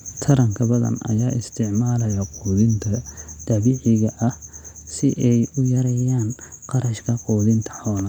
Taranka badan ayaa isticmaalaya quudinta dabiiciga ah si ay u yareeyaan kharashka quudinta xoolaha.